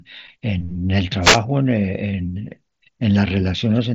en el trabajo, en, en, en las relaciones